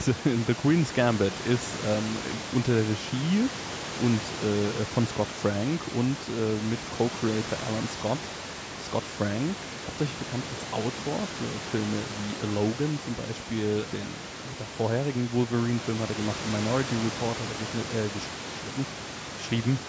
The Queen's Gambit ist ähm, unter der Regie und äh, von Scott Frank und äh, mit Co-Creator Alan Scott. Scott Frank, hauptsächlich bekannt als Autor für Filme wie Logan zum Beispiel, den der vorherigen Wolverine-Film hat er gemacht, Minority Report hat er geschnit, äh, gesch geschnitten, geschrieben